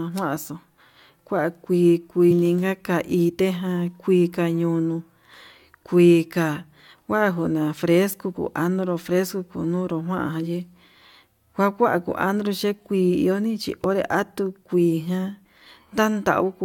nanjuaxu kua kui kuinin, ñaka itejan kuii kañono kuika kuatuna frecu kuu anunru frescu kununru njuan naye'e kua kuan kua nuu ye'e kui iho nen, xhiore atuu kuijan tandau